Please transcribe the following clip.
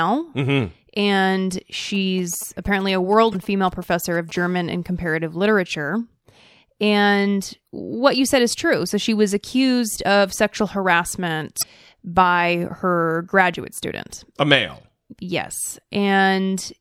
Mm-hmm and she's apparently a world female professor of German and comparative literature. And what you said is true. So she was accused of sexual harassment by her graduate student, a male. Yes. And